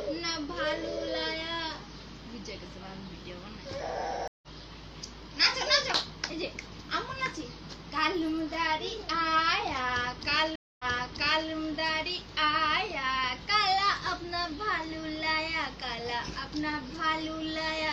আপনা ভালো লায়া বুঝে গেছে ভিডিও বানাই নাচো নাচো এই যে নাচি কালুমদারি আয়া কালুমদারি আয়া काला अपना भालू लाया